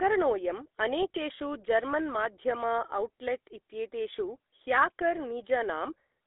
प्रकरणोयम् अनेकेषु जर्मन् माध्यम औट्लेट् इत्येतेषु ह्याकर् निजनाम